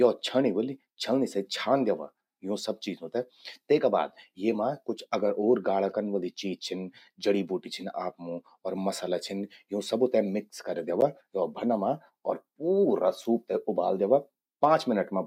यो छणि वलि। छणि से छान द्यवा यूं सब चीजों ते। तेका बाद येमा कुछ अगर और गाढ़ा कन वलि चीज छिन, जड़ी बूटि छिन आपमू अर मसाला छिन। यूं सबु ते मिक्स कर द्यवा यो भन्ना मां और पूरा सूप से उबाल द्यवा। पांच मिनट मां